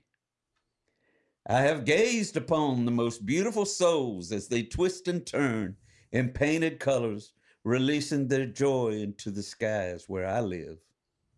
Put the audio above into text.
I have gazed upon the most beautiful souls as they twist and turn in painted colors, releasing their joy into the skies where I live.